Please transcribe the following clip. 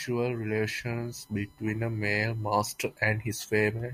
relations between a male master and his female